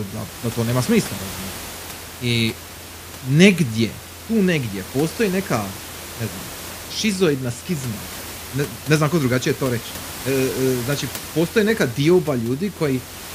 da, to nema smisla, razumiješ. I negdje, tu negdje, postoji neka, ne znam, šizoidna skizma. Ne, ne znam kako drugačije to reći. E, e, znači, postoji neka dioba ljudi koji